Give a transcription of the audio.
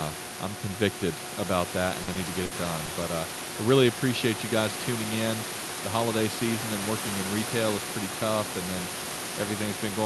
I'm convicted about that, and I need to get it done. But uh, I really appreciate you guys tuning in. The holiday season and working in retail is pretty tough, and then everything's been going